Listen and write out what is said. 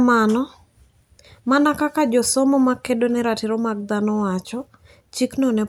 kamano, mana kaka josomo ma kedo ne ratiro mag dhano wacho, chikno ne